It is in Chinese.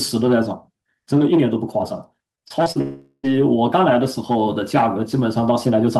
十都在涨，真的一点都不夸张。超市里西，我刚来的时候的价格基本上到现在就涨